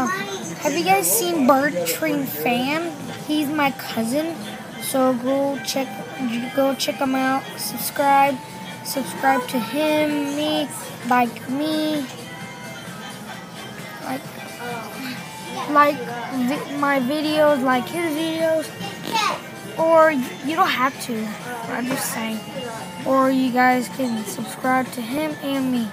have you guys seen Bird Train Fan? He's my cousin, so go check go check him out. Subscribe, subscribe to him, me, like me, like like vi my videos, like his videos, or you don't have to. I'm just saying, or you guys can subscribe to him and me.